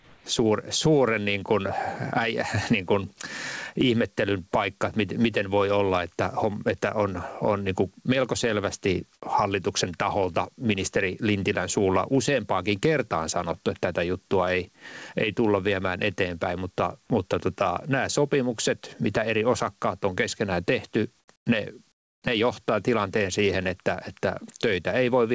suur, suuren niin kuin, äi, niin kuin, ihmettelyn paikka, että miten voi olla, että, että on, on niin kuin melko selvästi hallituksen taholta ministeri Lintilän suulla useampaankin kertaan sanottu, että tätä juttua ei, ei tulla viemään eteenpäin, mutta, mutta tota, nämä sopimukset, mitä eri osakkaat on keskenään tehty, ne ne johtaa tilanteen siihen, että, että töitä ei voi